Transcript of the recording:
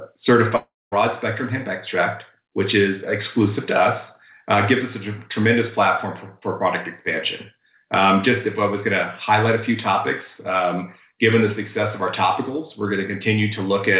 certified broad spectrum hemp extract, which is exclusive to us uh, gives us a tr- tremendous platform for, for product expansion. Um, just if I was going to highlight a few topics, um, given the success of our topicals, we're going to continue to look